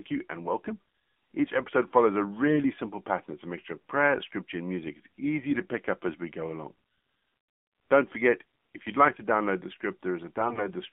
you and welcome. Each episode follows a really simple pattern. It's a mixture of prayer, scripture, and music. It's easy to pick up as we go along. Don't forget, if you'd like to download the script, there is a download the